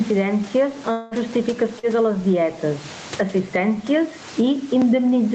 incidències justificació de les dietes, assistències i